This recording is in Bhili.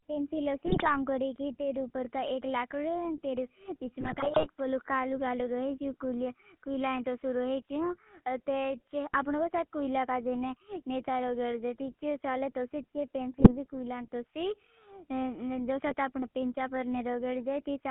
फेंसी ले से काम करेगी फिर ऊपर का एक लकड़ी और बीच में का एक काल काल रहे जो पीला रोहे है। आप को सबको इलाका जाने, मेसार होगी। जती चले तो फिर पेंसिल भी खुला। तो फिर दो सात अपने बेचा पर निकल जाए। तो